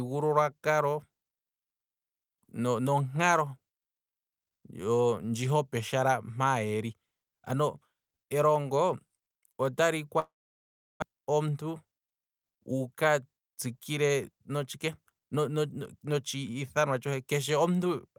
omuthigululwakalo nonkalo ndji ho peshala mpaa yeli, ano elongo otali omuntu, wuka tsikile no- no- no tshiithanwa tshohe. keshe omuntu